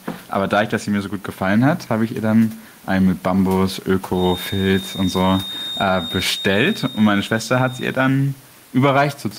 Aber da ich, dass sie mir so gut gefallen hat, habe ich ihr dann einen mit Bambus, Öko, Filz und so äh, bestellt. Und meine Schwester hat sie ihr dann überreicht